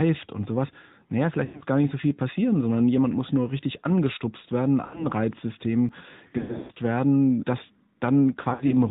und sowas. Naja, vielleicht muss gar nicht so viel passieren, sondern jemand muss nur richtig angestupst werden, Anreizsystem gesetzt werden, dass dann quasi im